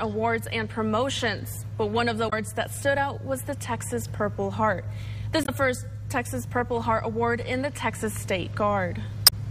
awards and promotions, but one of the awards that stood out was the Texas Purple Heart. This the first Texas Purple Heart Award in the Texas State Guard.